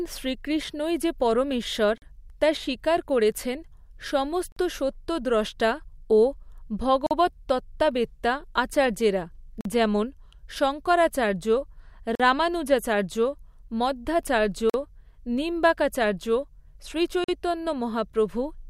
শ্রীকৃ্ষ্ণই যে পরমেশ্বর, তা স্বীকার করেছেন সমস্ত সত্যদ্রষ্টা ও ভগবৎ তত্ত্ববেত্তা আচার্যেরা; যেমন শঙ্করাচার্য, রামানুজাচার্য, মধ্বাচার্য, নিম্বাকাচার্য শ্রীচৈতন্য মহাপ্রভু,